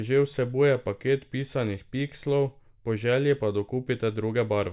že vsebuje paket pisanih pikslov, po želji pa dokupite druge barve.